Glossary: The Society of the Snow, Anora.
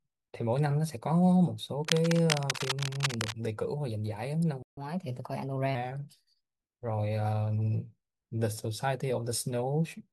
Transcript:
thì mỗi năm nó sẽ có một số cái ờ, phim được đề cử hoặc giành giải á. năm ngoái thì tôi coi Anora rồi ờ, The Society of the Snow